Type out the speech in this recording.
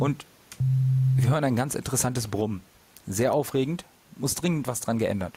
und wir hören ein ganz interessantes Brummen. Sehr aufregend, muss dringend was dran geändert